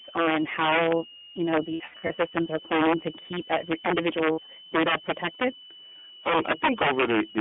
on how you know these healthcare systems are planning to keep individuals' data protected? Um, I think over the, the